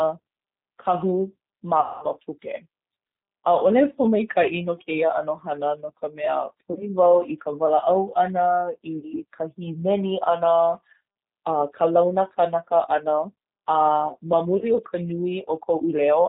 kahu mālama puke. ʻAʻole wau maikaʻi no kēia ʻano hana no ka mea, puni wau i ka walaʻau ʻana, i ka hīmeni ʻana, a ka launa kanaka ʻana. A ma muli o ka nui o koʻu leo